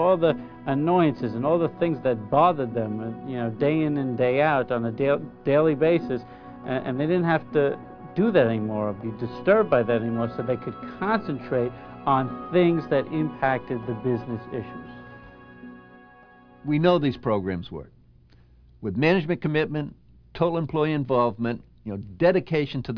all the annoyances and all the things that bothered them, uh, you know, day in and day out on a da daily basis. And, and they didn't have to do that anymore or be disturbed by that anymore so they could concentrate on things that impacted the business issues. We know these programs work with management commitment, total employee involvement, you know, dedication to the